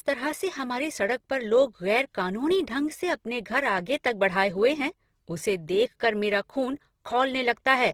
तरह से हमारी सड़क पर लोग गैर कानूनी ढंग से अपने घर आगे तक बढ़ाए हुए हैं, उसे देख कर मेरा ख़ून खौलने लगता है।